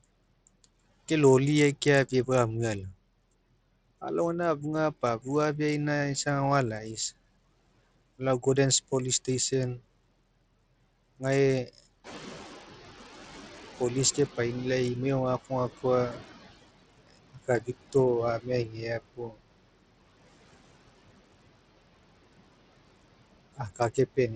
Kelohai keafia efua ke aniue alao alao gaina afuga apafua apeaina isa gae ao alaisa alao gordens police station gae police kepaini'i lai imoi agao gae gakoa gakoa aka victor ame egea puo aka kepenia